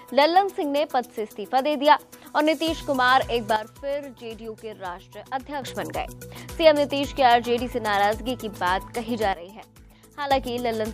लल्लन सिंह ने पद से इस्तीफा दे दिया और नीतीश कुमार एक बार फिर जेडीयू के राष्ट्रीय अध्यक्ष बन गए सीएम नीतीश की आरजेडी से नाराजगी की बात कही जा रही है हालांकि लल्लन